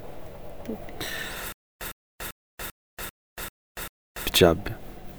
jiaby.